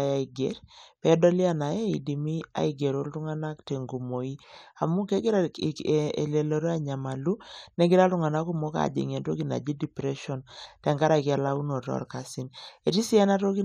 aigerr pedoli enae idimi aigero iltung'anak tenkumoi amu kegira irki eh elelero anyamalu negira iltung'anak aajing entoki naji depression tenkaraki elaunoto orkasin etii sii enatoki